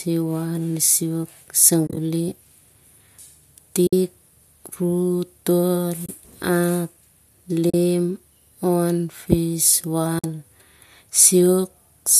iwal, isiok, sanguli. tik ep bonot ap i